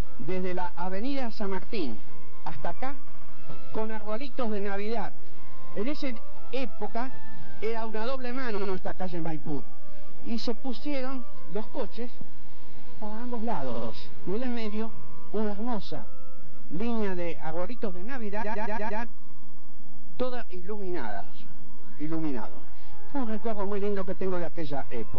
desde la avenida San Martín hasta acá, con arbolitos de Navidad. En esa época era una doble mano esta calle Maiput, y se pusieron los coches a ambos lados, y en el medio una hermosa línea de arbolitos de Navidad, toda iluminada, iluminado. Fue un recuerdo muy lindo que tengo de aquella época.